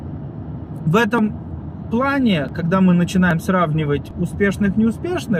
в этом плане, когда мы начинаем сравнивать успешных и неуспешных,